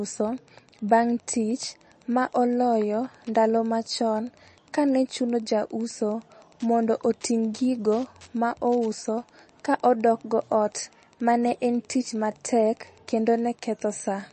bang' tich ma oloyo ndalo machon ka ne chuno jauso mondo oting' gigo ma ouso ka odok go ot mane en tich matek kendo ne ketho saa.